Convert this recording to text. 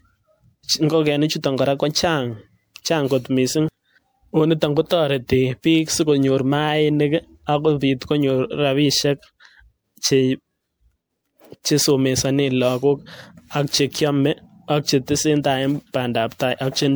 Ngokenik chuton kora ko chang, chang' kot mising'. Niton kotoreti biik sikonyor maainik agobit konyor rabishek chesomesanen lagok, ak che kyame, ak che tesentai en bandap tai, ak che